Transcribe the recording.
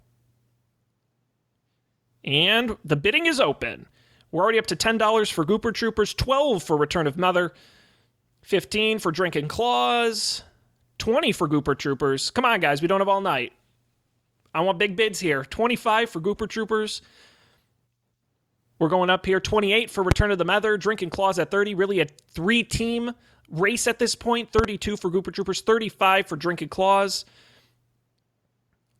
And the bidding is open. We're already up to ten dollars for Gooper Troopers, twelve for Return of Mether. 15 for Drinking Claws, 20 for Gooper Troopers. Come on, guys, we don't have all night. I want big bids here. 25 for Gooper Troopers. We're going up here. 28 for Return of the Mether. Drinking Claws at 30. Really a three team race at this point. 32 for Gooper Troopers. 35 for Drinking Claws.